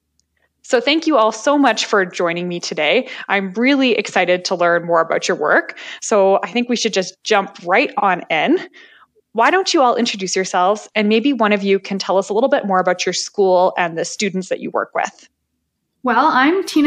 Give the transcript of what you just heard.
So, thank you all so much for joining me today. I'm really excited to learn more about your work. So, I think we should just jump right on in. Why don't you all introduce yourselves and maybe one of you can tell us a little bit more about your school and the students that you work with? Well, I'm Tina